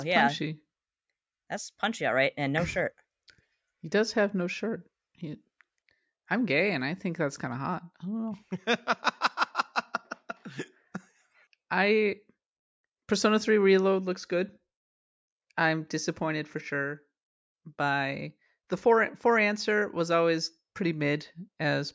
yeah, punchy. that's punchy, all right, and no shirt. he does have no shirt. He, I'm gay, and I think that's kind of hot. I don't know. I Persona Three Reload looks good. I'm disappointed for sure by the four four answer was always pretty mid as